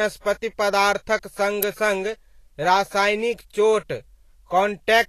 वनस्पति पदार्थक सङ सङ रासायनिक चोट, कॉण्टैक्ट